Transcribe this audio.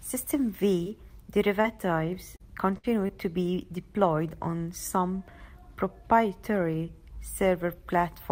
System V derivatives continued to be deployed on some proprietary server platforms.